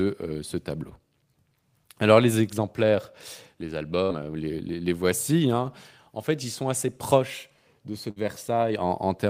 ce, tableau. Alors les exemplaires, les albums, les, voici. Hein. En fait, ils sont assez proches de ceux de Versailles en, termes